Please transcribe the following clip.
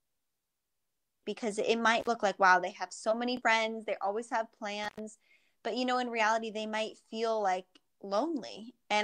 because it might look like wow, they have so many friends, they always have plans, but you know, in reality, they might feel like lonely. And